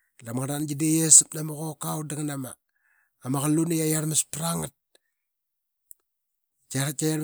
Da ma ngrlnangi de qi esap nama qokau da ngana ma qalun i qi yarl mas prangat qi yarl